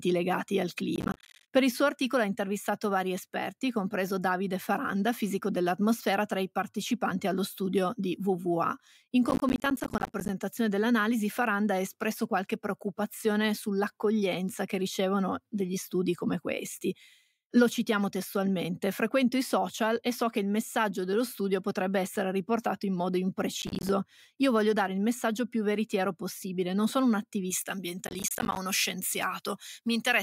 legati al clima. Per il suo articolo ha intervistato vari esperti, compreso Davide Faranda, fisico dell'atmosfera, tra i partecipanti allo studio di WWA. In concomitanza con la presentazione dell'analisi, Faranda ha espresso qualche preoccupazione sull'accoglienza che ricevono degli studi come questi. Lo citiamo testualmente, frequento i social e so che il messaggio dello studio potrebbe essere riportato in modo impreciso. Io voglio dare il messaggio più veritiero possibile, non sono un attivista ambientalista ma uno scienziato. Mi interessa